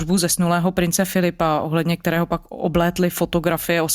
zesnulého prince Filipa, ohledně kterého pak oblétly fotografie